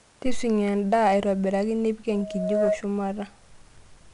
Tipising'a endaa aitobiraki nipik enkijiko shumata.